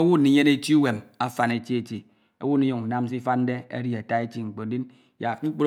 owu ndinyen eti uwam afam eti eti owu ndinyun nnam se ifandeefi ata eti mkpo ndin yak kpukpru